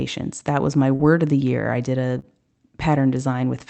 patience. That was my word of the year. I did a pattern design with